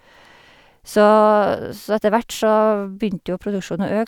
så Så etter hvert så begynte jo produksjonen å øke.